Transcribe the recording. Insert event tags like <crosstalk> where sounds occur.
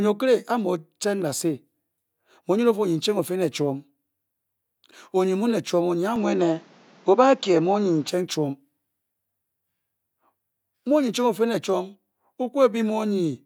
be <unintelligible> mu